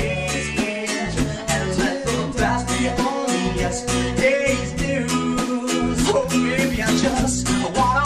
just wanna